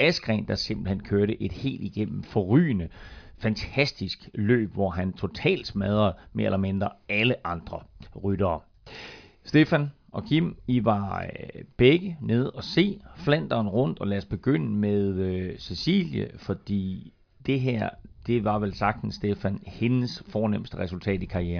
Askren, der simpelthen kørte et helt igennem forrygende, fantastisk løb, hvor han totalt smadrede mere eller mindre alle andre ryttere. Stefan og Kim, I var øh, begge nede og se Flanderen rundt, og lad os begynde med øh, Cecilie, fordi det her, det var vel sagtens, Stefan, hendes fornemmeste resultat i karrieren.